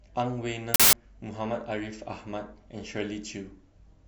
Ang Wei Neng Muhammad Ariff Ahmad and Shirley Chew